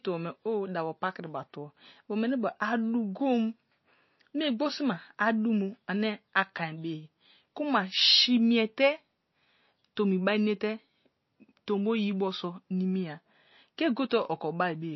owu dabopakritiba tuo inbo weni bewa, adugom mie gloosima a dunes ane a gwain beye kuma si malte bomi bai maute tombo iyibo so mimic ke gote oko bai beye